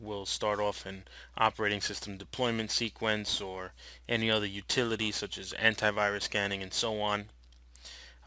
will start off an operating system deployment sequence or any other utility such as antivirus scanning and so on.